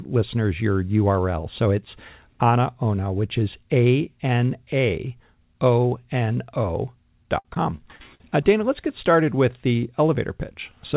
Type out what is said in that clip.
listeners your URL. So it's Ana Ono, which is A N A O N O dot com. Uh, Dana, let's get started with the elevator pitch. So,